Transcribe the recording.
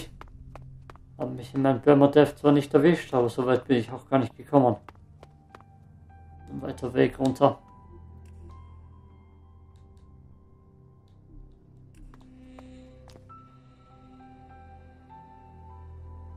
Haben mich in meinem Permadeath zwar nicht erwischt, aber so weit bin ich auch gar nicht gekommen. Ein weiter Weg runter.